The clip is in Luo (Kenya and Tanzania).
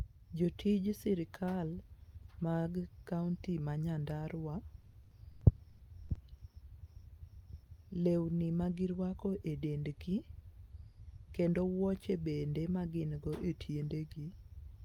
Jotij sirikal mag kaunti ma nyandarua lewni ma girwako e dendgi, kendo wuoche bende ma gin go e tiendegi.